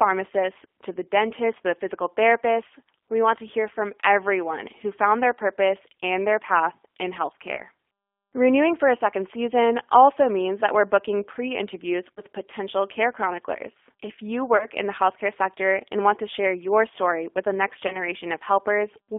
pharmacists to the dentist to the physical therapists. We want to hear from everyone who found their purpose and their path in healthcare. Renewing for a second season also means that we're booking pre interviews with potential care chroniclers. If you work in the healthcare sector and want to share your story with the next generation of helpers,